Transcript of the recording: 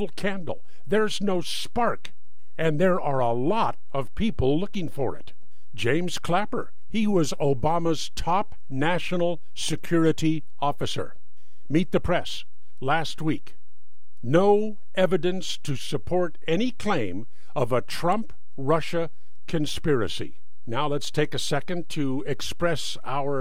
candle. There's no spark. And there are a lot of people looking for it. James Clapper, he was Obama's top national security officer. Meet the press last week. No evidence to support any claim of a Trump Russia conspiracy. Now let's take a second to express our